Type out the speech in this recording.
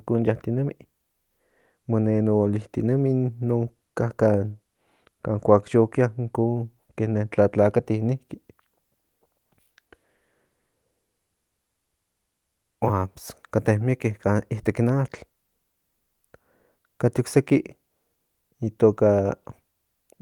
inkon yatinemi mo nen olinitinemi in non ka kan yo kia inkon ke nen tlatlakati niki huan kate mieke kan itek in atl kate ocseki itoka